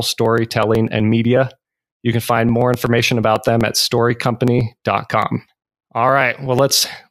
storytelling and media. You can find more information about them at storycompany.com. All right, well let's